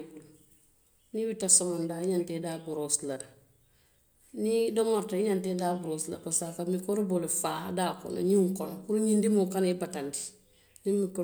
bulu, niŋ i wulita somondaa i ñanta i daa boroosi la le niŋ i domorita, i ñanta i daa boroosi la le pasiko a ka mikorooboo le faa kono, ñiŋo kono puru ñiŋ dimiŋo kana i bataandi, ŋiŋ